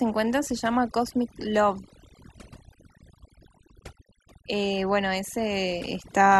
en cuenta, se llama Cosmic Love. Eh, bueno, ese